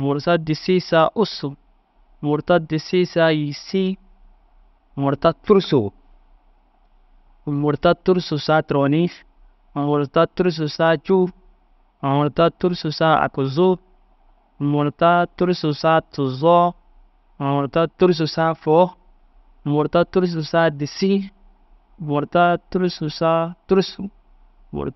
murta disii saa ûssu, murta disii saa yîisi, murta tûrusu. Murta tûrusu saa turoni, murta tûrusu saa cûu, murta tûrusu saa aguzuu, murta tûrusu saa tuzoo, murta tûrusu saa fôu, murta tûrusu saa disii, murta tûrusu saa tûrusu, murta